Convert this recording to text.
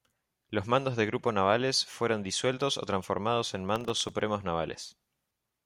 Los mandos de grupo navales fueron disueltos o transformados en mandos supremos navales.